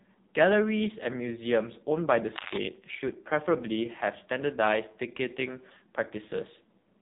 galleries and museums owned by the state should preferably have standardised ticketing practises